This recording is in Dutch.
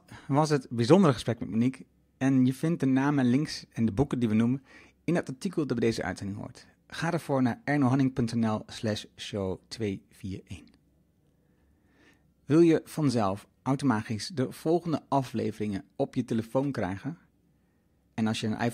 was het bijzondere gesprek met Monique. En je vindt de namen, links en de boeken die we noemen in het artikel dat bij deze uitzending hoort. Ga daarvoor naar ernohanning.nl slash show 241. Wil je vanzelf automatisch de volgende afleveringen op je telefoon krijgen? En als je een